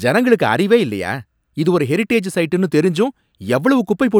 ஜனங்களுக்கு அறிவே இல்லையா? இது ஒரு ஹெரிடேஜ் சைட்டுன்னு தெரிஞ்சும் எவ்வளவு குப்பை